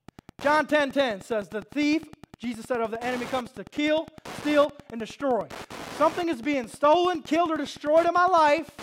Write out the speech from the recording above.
John 10:10 10, 10 says, "The thief, Jesus said, of the enemy comes to kill, steal, and destroy." Something is being stolen, killed, or destroyed in my life.